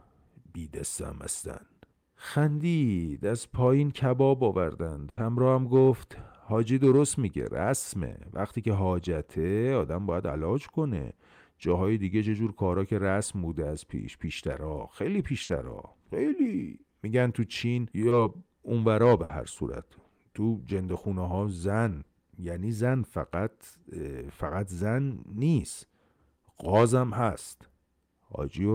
بیدستم هستند خندید از پایین کباب آوردند همراه هم گفت حاجی درست میگه رسمه وقتی که حاجته آدم باید علاج کنه جاهای دیگه چه جور کارا که رسم بوده از پیش پیشترا خیلی پیشترا خیلی میگن تو چین یا اونورا به هر صورت تو جندخونه ها زن یعنی زن فقط فقط زن نیست قازم هست آجی و